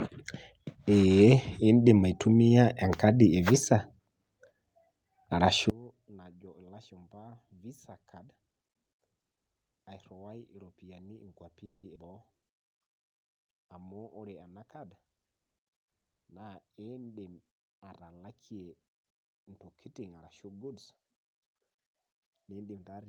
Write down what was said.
ee idim aitumia enkadi e visa arashu najo ilashumpa visa card airiwai iropiyiani inkwapi eboo. amu ore ena card naa iidim atalakie intokitin arshu goods nidim sii